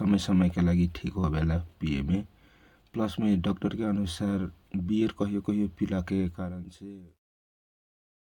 समय समय लागी ठीक होवेला पिएके पलस मे डाक्टर के अनुसार वियर कहियो कहियो पिला के कारणसे स्वास्थ्य